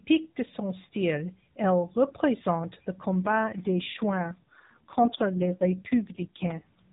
Typique de son style, elle représente le combat des chouans contre les républicains.